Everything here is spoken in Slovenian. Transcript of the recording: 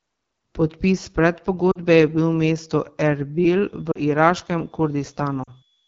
Podpis predpogodbe je bil v mestu Erbil iraškem Kurdistanu.